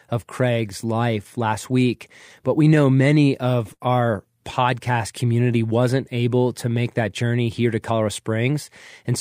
of Craig's life last week, but we know many of our podcast community wasn't able to make that journey here to Colorado Springs. And